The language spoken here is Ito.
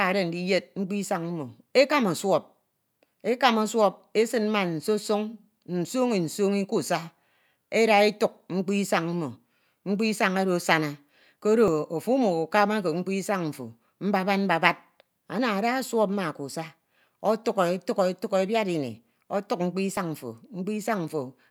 ekade ndiyed mkpo isan mmo, ekama suọp esin ma nsoñi nsoñi kusa eda etuk mkpo isan mmo, mkpo isam oro asana, koro ofo umukamake mkpo isan mfo mbabad mbabad ana ada suọp ma kusa otuke ọluk e ọtuk- e, abiad ini ọtuk mkpo isan mfo, mkpo isan mfo